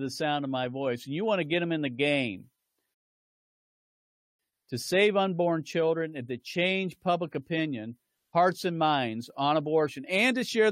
the sound of my voice and you want to get them in the game to save unborn children and to change public opinion, hearts and minds on abortion, and to share